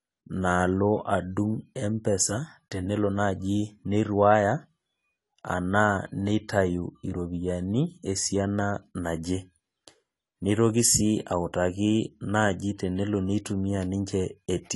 naalo adung' M-PESA, tenelo naji neirriwaya anaa neitayu iropiyiani, esiana naje. Nitoki si autaki naji tenelo nitumia ninche